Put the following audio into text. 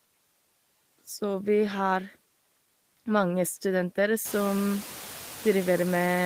Så vi har mange studenter som driver med